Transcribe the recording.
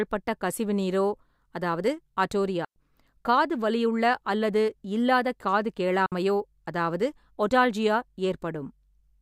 நாள்பட்ட கசிவுநீரோ அதாவது அட்டோரியா காது வலியுள்ள அல்லது இல்லாத காது கேளாமையோ அதாவது ஓடால்ஜியா ஏற்படும்.